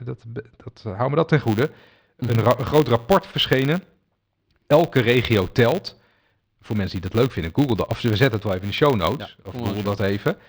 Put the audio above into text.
dat, dat hou me dat ten goede, mhm. een, groot rapport verschenen. Elke regio telt. Voor mensen die dat leuk vinden, Google dat. Of we zetten het wel even in de show notes. of Google dat even. Er